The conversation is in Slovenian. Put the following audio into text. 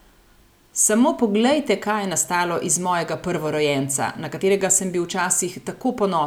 Samo poglejte, kaj je nastalo iz mojega prvorojenca, na katerega sem bil včasih tako